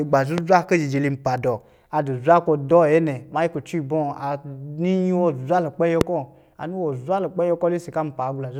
gba zuzwa ki jijili pa dɔɔ, a du zwa kɔ dɔɔ nyɛ nɛ, manyi kucɔ ibɔ̄, ani nyi wɔ zwa inkpɛɛyɛ kɔ, ani wɔ zwa lukpɛɛyɛ kɔ lisin kam pa agbla